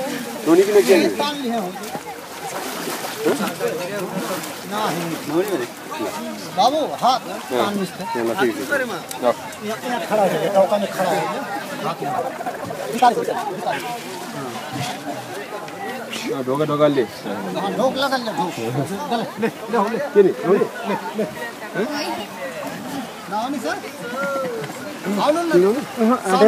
बाबू हाथ कान में से यहाँ खड़ा हो गया टोका में खड़ा हो गया हाथ में विस्तार से विस्तार ढोका ढोका ले ढोक लगाले ढोक ले ले ले के नि ले ले नानी सर आउनु न आउनु